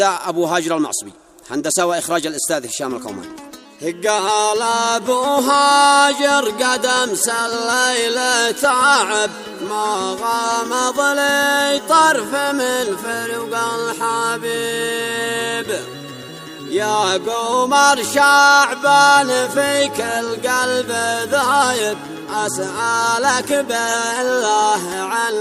أبو هاجر المعصبي هندسة وإخراج الأستاذ هشام الكوماني هقها لأبو هاجر قد سلي الليل تعب ما غامض لي طرف من فروق الحبيب يا قمر شعبان فيك القلب ذايب أسألك بالله